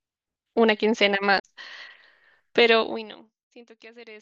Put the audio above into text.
una quincena más. Pero, uy, no, siento que hacer